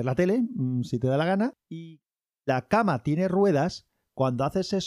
la tele mm, si te da la gana. Y la cama tiene ruedas. Cuando haces